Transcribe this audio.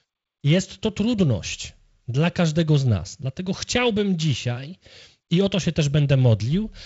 Jest to trudność dla każdego z nas. Dlatego chciałbym dzisiaj, i o to się też będę modlił.